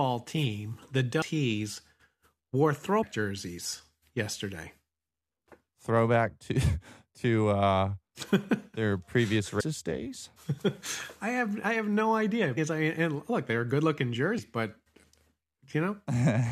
team, the WFTs, wore throwback jerseys yesterday. Throwback to to uh, their previous racist days. I have I have no idea, me as I and look, they were good looking jerseys, but you know,